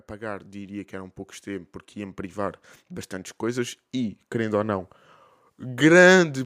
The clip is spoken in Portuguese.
Apagar diria que era um pouco extremo, porque ia-me privar de bastantes coisas e, querendo ou não, grande